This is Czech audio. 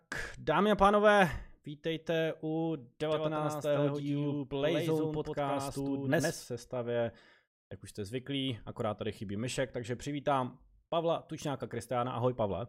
dámy a pánové, vítejte u 19. dílu Playzone podcastu, dnes v sestavě, jak už jste zvyklí, akorát tady chybí myšek, takže přivítám Pavla Tučňáka Kristiána, ahoj Pavle.